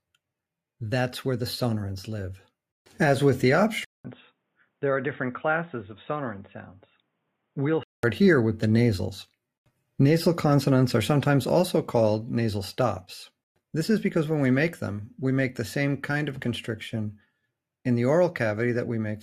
that's where the sonorants live. As with the obstruents, there are different classes of sonorant sounds. We'll start here with the nasals. Nasal consonants are sometimes also called nasal stops. This is because when we make them, we make the same kind of constriction in the oral cavity that we make